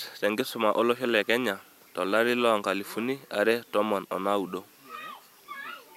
tenkisuma olosho leKenya tolari loonkalifuni are otomon onaudo.